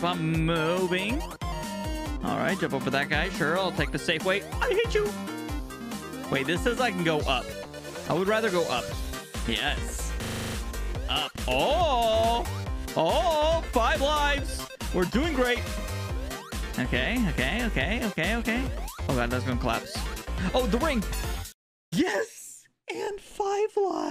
on moving. All right, jump over that guy. Sure, I'll take the safe way. I hate you. Wait, this says I can go up. I would rather go up. Yes. Up. Oh! lives. We're doing great. Okay, okay, okay, okay, okay. Oh god, that's gonna collapse. Oh, the ring! Yes! And five